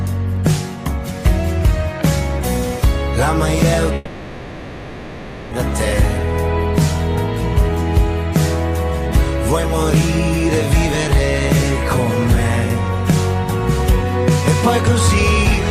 la maieutica da te vuoi morire, vivere con me e poi così